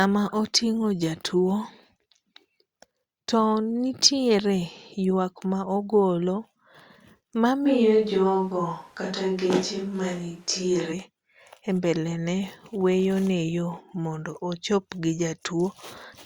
sama oting'o jatuo to nitiere ywak ma ogolo mamiyo jogo kata geche manitiere e mbele ne weyone yoo mondo ochop gi jatuo